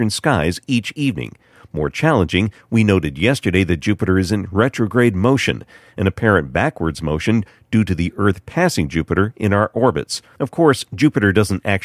skies each evening. More challenging, we noted yesterday that Jupiter is in retrograde motion, an apparent backwards motion due to the Earth passing Jupiter in our orbits. Of course, Jupiter doesn't actually